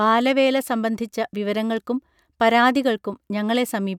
ബാലവേല സംബന്ധിച്ച വിവരങ്ങൾക്കും പരാതികൾക്കും ഞങ്ങളെ